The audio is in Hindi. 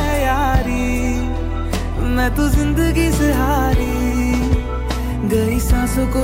यारी मैं तो जिंदगी से हारी गई सांसों को